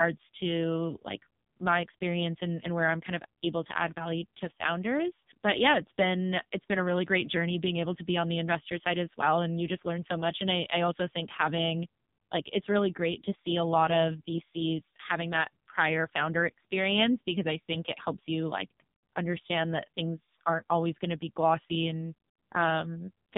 regards to like my experience and, and where I'm kind of able to add value to founders. But yeah, it's been it's been a really great journey being able to be on the investor side as well. And you just learn so much. And I, I also think having like it's really great to see a lot of VCs having that prior founder experience because I think it helps you like understand that things aren't always going to be glossy and um,